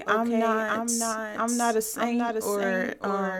Okay? I'm not I'm not a saint or